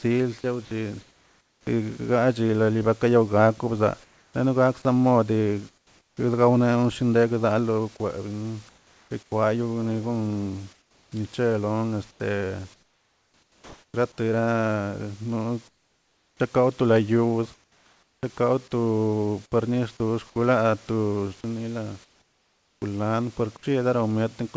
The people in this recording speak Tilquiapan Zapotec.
xsil xchiawche chegache lalibakayawgat bzaa bakza mode guelgawne shindeg alokwebingə ekwayo bnegon nichelon este kratera ni chekawteloyugs chekawto parnixdogulato xchinila kilandr pakxielera miete